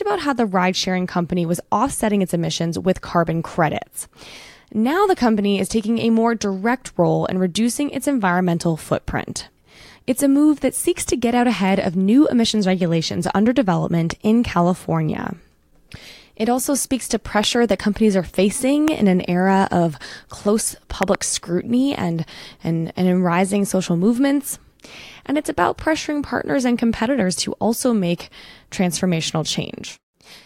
about how the ride sharing company was offsetting its emissions with carbon credits. Now the company is taking a more direct role in reducing its environmental footprint. It's a move that seeks to get out ahead of new emissions regulations under development in California. It also speaks to pressure that companies are facing in an era of close public scrutiny and, and, and in rising social movements. And it's about pressuring partners and competitors to also make transformational change.